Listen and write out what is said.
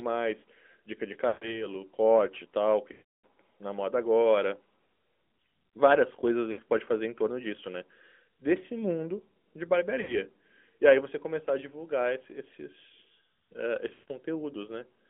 mais, dica de cabelo, corte e tal, o que na moda agora. Várias coisas que você pode fazer em torno disso, né? Desse mundo de barbearia. E aí você começar a divulgar esse, esses, uh, esses conteúdos, né?